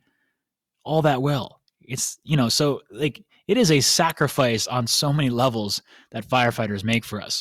all that well. It's, you know, so like it is a sacrifice on so many levels that firefighters make for us.